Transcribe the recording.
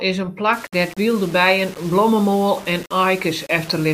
is in plak dêr't wylde bijen blommemoal en aaikes efterlitte